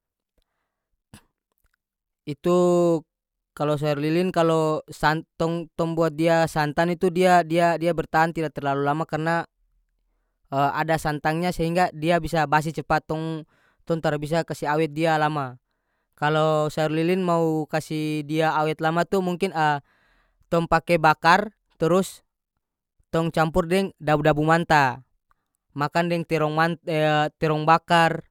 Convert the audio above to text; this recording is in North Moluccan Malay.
Itu kalo sayur lilin kalo san tong- tong buat dia santan itu dia dia- dia bertahan tida terlalu lama karena ada santangnya sehingga dia bisa basi cepat tong- tong tara bisa kase awet dia lama kalo sayur lilin mau kasi dia awet lama tu mungkin tong pake bakar turus tong campur deng dabu-dabu manta makan deng terong man eya terong bakar